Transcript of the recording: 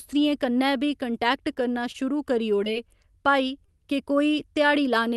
मुस्तरियें कन्नै बी कंटैक्ट करना शुरू करी ओड़े भई कि कोई ध्याड़ी लाने